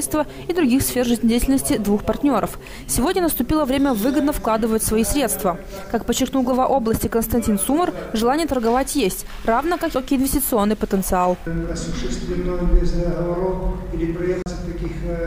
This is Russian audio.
и других сфер жизнедеятельности двух партнеров. Сегодня наступило время выгодно вкладывать свои средства. Как подчеркнул глава области Константин Сумар, желание торговать есть, равно как высокий инвестиционный потенциал осуществлено без договоров или проектов 15 таких